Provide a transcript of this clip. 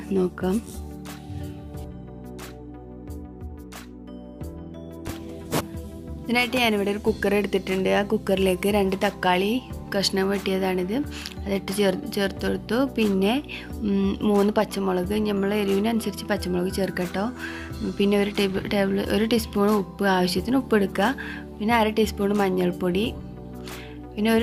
നോക്കാം ഇതിനായിട്ട് ഞാനിവിടെ ഒരു കുക്കർ എടുത്തിട്ടുണ്ട് ആ കുക്കറിലേക്ക് രണ്ട് തക്കാളി കഷ്ണം വെട്ടിയതാണിത് അതിട്ട് ചേർ ചേർത്ത് കൊടുത്തു പിന്നെ മൂന്ന് പച്ചമുളക് നമ്മൾ എരിവിനനുസരിച്ച് പച്ചമുളക് ചേർക്കട്ടോ പിന്നെ ഒരു ടേബിൾ ടേബിൾ ഒരു ടീസ്പൂൺ ഉപ്പ് ആവശ്യത്തിന് ഉപ്പ് എടുക്കുക പിന്നെ അര ടീസ്പൂൺ മഞ്ഞൾപ്പൊടി പിന്നെ ഒരു